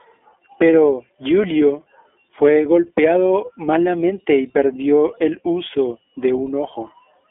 Pero Giulio fue golpeado malamente y perdió el uso de un ojo.